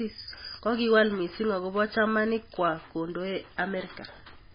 kokiwal missing akobet chamanik kwai kondoe Amerika